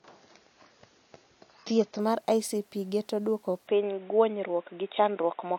Thieth mar ICP geto duoko piny guonyruok gi chandruok